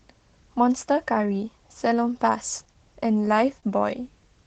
Monster Curry Salonpas and Lifebuoy